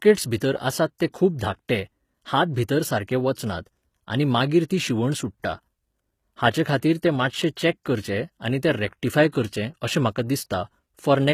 Pockets भितर आसात ते खूब धाकटे, हात भितर सारके वचनात, आनी मागीर ती शिवण सुट्टा. हाचेखातीर तें मातशें चॅक करचें आनी तें रेक्टिफाय करचें अशें म्हाका दिसता, फॉर